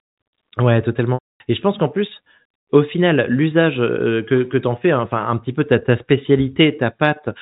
Ouais, totalement. Et je pense qu'en plus, au final, l'usage euh, que, tu en fais, hein, un petit peu ta, spécialité, ta patte